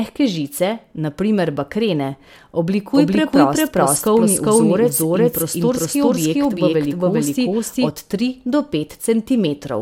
mehke žice, na primer bakrene, oblikuj preprost ploskovni vzorec in prostorski objekt v velikosti od tri do pet centimetrov.